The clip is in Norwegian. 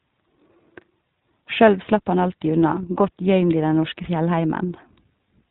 Sjølv slapp han alltid unna , godt gøymd i den norske fjellheimen.